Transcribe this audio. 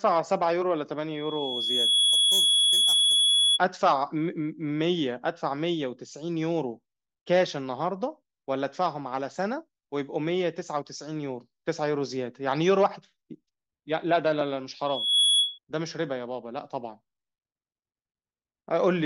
هدفع 7 يورو ولا 8 يورو زيادة طب طز فين أحسن أدفع م- م- 100 أدفع 190 يورو كاش النهاردة ولا أدفعهم على سنة ويبقوا 199 يورو 9 يورو زيادة يعني يورو واحد يا- لا ده لا لا مش حرام ده مش ربا يا بابا لا طبعا قول لي